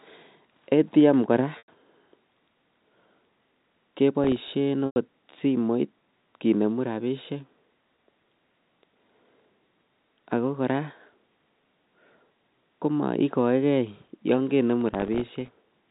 ATM koraa kebaishen okot simoit kenemu rabishek ako koraa komaikae gei yangenemu rabishek